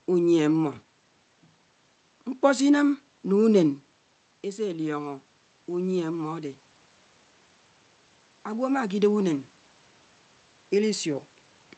ùyié ámmó, mkpó sínám nùnén ésélióñó ùnyié ámmó ádé, ágwò ámákidéb ùnén ùsùk.